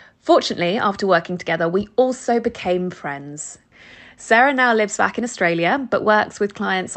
Fortunately, after working together, we also became friends. Sarah now lives back in Australia but works with clients